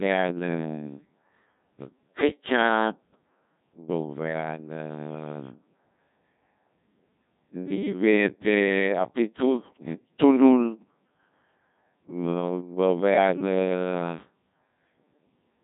bineane ekecap beweane ni wete apaitu nitundul me bewean